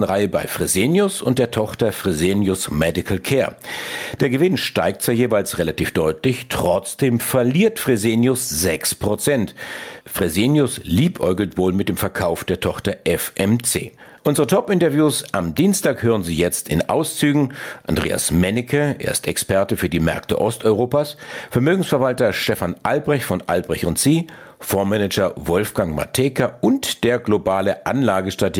Reihe bei Fresenius und der Tochter Fresenius Medical Care. Der Gewinn steigt zwar jeweils relativ deutlich, trotzdem verliert Fresenius 6%. Fresenius liebäugelt wohl mit dem Verkauf der Tochter FMC. Unsere Top-Interviews am Dienstag hören Sie jetzt in Auszügen. Andreas Mennecke, er ist Experte für die Märkte Osteuropas, Vermögensverwalter Stefan Albrecht von Albrecht und Sie Fondsmanager Wolfgang Mateka und der globale Anlagestratege